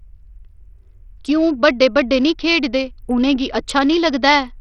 क्यों बड्डे बड्डे निं खेढदे उ'नें गी अच्छा निं लगदा ऐ